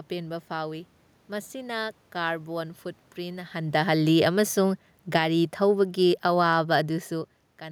ꯑꯄꯦꯟꯕ ꯐꯥꯎꯏ, ꯃꯁꯤꯅ ꯀꯥꯔꯕꯣꯟ ꯐꯨꯠꯄ꯭ꯔꯤꯟ ꯍꯟꯗꯍꯜꯂꯤ ꯑꯃꯁꯨꯡ ꯒꯥꯔꯤ ꯊꯧꯕꯒꯤ ꯑꯋꯥꯕ ꯑꯗꯨꯁꯨ